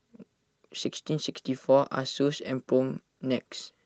sixteen sixty four Asus and Propnex